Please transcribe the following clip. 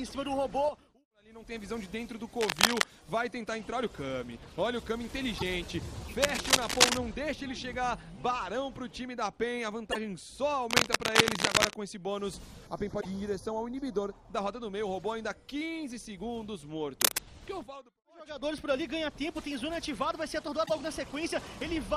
em cima do robô. Ali não tem a visão de dentro do covil, vai tentar entrar, olha o Kami, olha o Kami inteligente, fecha o Napom, não deixa ele chegar, Barão pro time da PEN, a vantagem só aumenta para eles e agora com esse bônus a PEN pode ir em direção ao inibidor da roda do meio, o robô ainda 15 segundos morto. O que eu falo do... Jogadores por ali, ganha tempo, tem zona ativado, vai ser atordoado logo na sequência. Ele vai